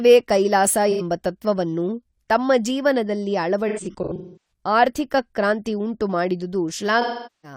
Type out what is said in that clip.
ಕೈಲಾಸ ಎಂಬ ತತ್ವವನ್ನು ತಮ್ಮ ಜೀವನದಲ್ಲಿ ಅಳವಡಿಸಿಕೊಂಡು ಆರ್ಥಿಕ ಕ್ರಾಂತಿ ಉಂಟು ಮಾಡಿದುದು ಶ್ಲಾಘನೀಯ